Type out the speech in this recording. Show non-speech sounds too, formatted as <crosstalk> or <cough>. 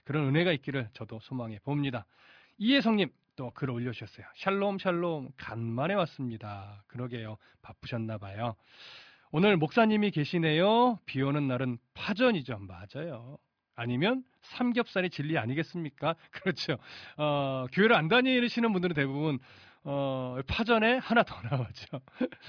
그런 은혜가 있기를 저도 소망해 봅니다. 이혜성님 또글 올려주셨어요. 샬롬 샬롬 간만에 왔습니다. 그러게요. 바쁘셨나 봐요. 오늘 목사님이 계시네요. 비 오는 날은 파전이죠. 맞아요. 아니면 삼겹살이 진리 아니겠습니까? <laughs> 그렇죠. 어, 교회를 안 다니시는 분들은 대부분, 어, 파전에 하나 더 나오죠. <laughs>